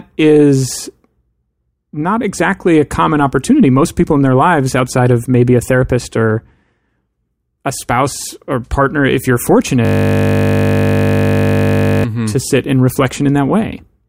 is not exactly a common opportunity. Most people in their lives, outside of maybe a therapist or a spouse or partner, if you're fortunate, mm-hmm. to sit in reflection in that way.